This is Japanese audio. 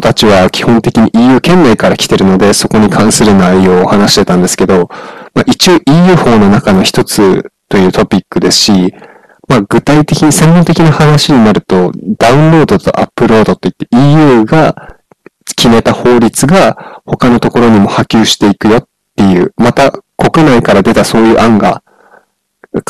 たちは基本的に EU 圏内から来てるので、そこに関する内容を話してたんですけど、まあ、一応 EU 法の中の一つというトピックですし、まあ、具体的に専門的な話になると、ダウンロードとアップロードといって EU が決めた法律が他のところにも波及していくよっていう、また国内から出たそういう案が